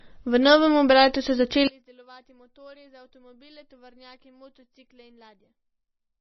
V novem obratu so začeli izdelovati motorje za avtomobile, tovornjake, motocikle in ladje.